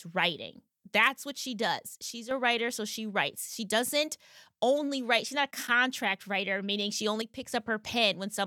writing. That's what she does. She's a writer, so she writes. She doesn't only write, she's not a contract writer, meaning she only picks up her pen when someone